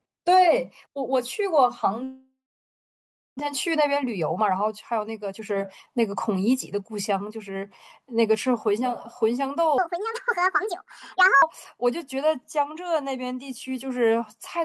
对，我我去过杭前去那边旅游嘛，然后还有那个就是那个孔乙己的故乡，就是那个吃茴香茴香豆、茴香豆和黄酒，然后我就觉得江浙那边地区就是菜